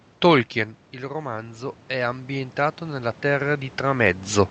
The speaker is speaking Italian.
Tolkien, il romanzo è ambientato nella "Terra di Tramezzo".